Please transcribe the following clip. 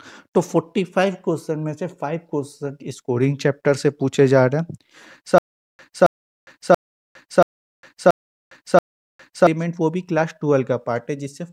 तो forty five question में से फाइव क्वेश्चन स्कोरिंग चैप्टर से पूछे जा रहे हैं एलिमेंट वो भी क्लास ट्वेल्व का पार्ट है जिससे